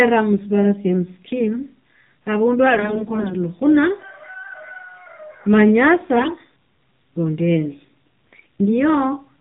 musivala sya omuscheme avundu alangwa lukhuna, manyasa bondeni. Ndiyo